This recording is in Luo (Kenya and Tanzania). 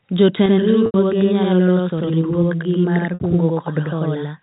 jotend riwruoge nyalo loso riwruog gi mar kungo kod hola